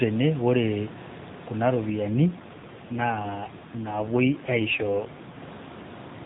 tene ore kuna ropiani naa napuoi aisho